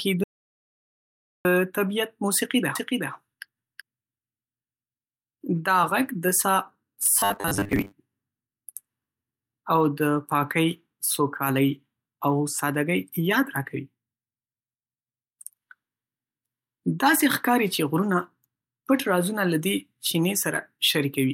بهېدونکی طبیعت موسیقي ده. دا غږ د سا ساه تازه کوي، او د پاکۍ، سوکالۍ او سادګۍ یاد راکوي. داسې ښکاری چې غرونه پټ رازونه له دې چینې سره شریکوي.